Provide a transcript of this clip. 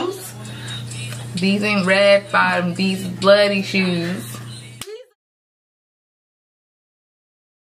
These in red bottom, these bloody shoes. These are red bottoms, these are bloody shoes.